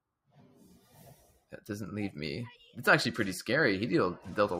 That doesn't leave me. It's actually pretty scary. He deal, dealt a